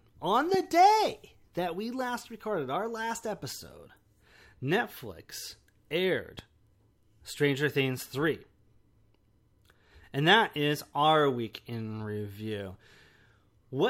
on the day that we last recorded our last episode, Netflix aired Stranger Things 3. And that is our week in review. What